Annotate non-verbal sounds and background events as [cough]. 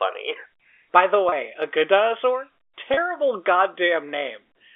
funny. [laughs] By the way, a good dinosaur? Terrible goddamn name.